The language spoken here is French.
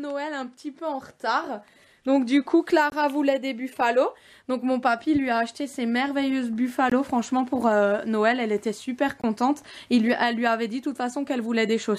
Noël un petit peu en retard. Donc du coup, Clara voulait des buffalo. Donc mon papy lui a acheté ces merveilleuses buffalo, franchement, pour euh, Noël. Elle était super contente. Il lui, elle lui avait dit de toute façon qu'elle voulait des